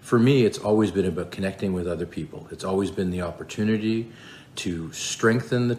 for me, it's always been about connecting with other people. It's always been the opportunity to strengthen the